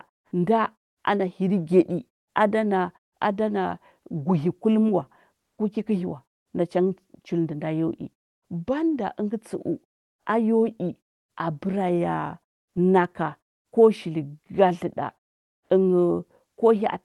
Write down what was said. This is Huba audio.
nga ana hirgyaɗi, a da na a da na guhi kullum wa, ku ki kəhi wa, nacha ngə chul ndə nda yo i. Banda əngə tsəu, a yo i abəra ya, naka ko shili gadlə ɗa, ənghəu kə hya atə